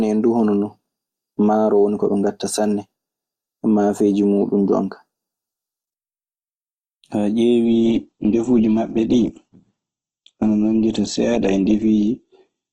en duu hono non. Maaro woni ko ɓe ngaɗta sanne, e maafeeji muuɗun jonkaa. So a ƴeewii ndefuuji maɓɓe ɗii, ana nandita seeɗa e ndefuuji